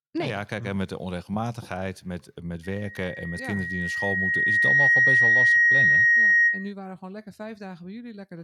Nee. ja, kijk, en met de onregelmatigheid, met, met werken en met kinderen die naar school moeten, is het allemaal gewoon best wel lastig plannen. Ja, en nu waren we gewoon lekker vijf dagen bij jullie, lekker de